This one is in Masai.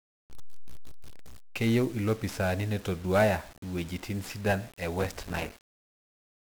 Keyieu iloopisani neitoduaaya iwuejitin sidan e West Nile.